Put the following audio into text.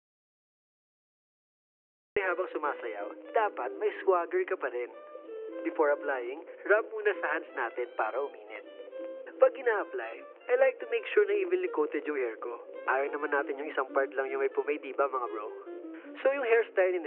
habang sumasayaw, dapat may swagger ka pa rin. Before applying, rub muna sa hands natin para uminit. Pag ina-apply, I like to make sure na evenly coated yung hair ko. Ayaw naman natin yung isang part lang yung may pumay, di ba mga bro? So yung hairstyle ni